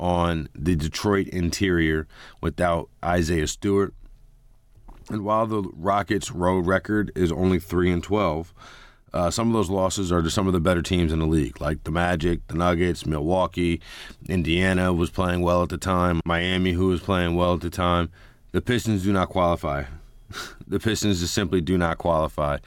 on the Detroit interior without Isaiah Stewart. And while the Rockets' road record is only three and twelve, uh, some of those losses are to some of the better teams in the league, like the Magic, the Nuggets, Milwaukee, Indiana was playing well at the time, Miami, who was playing well at the time. The Pistons do not qualify the Pistons just simply do not qualify.